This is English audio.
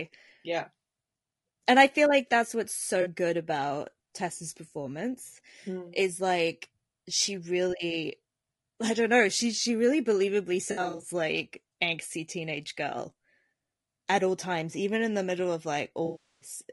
Yeah, and I feel like that's what's so good about Tessa's performance mm. is like she really, I don't know, she she really believably sells like angsty teenage girl at all times, even in the middle of like all this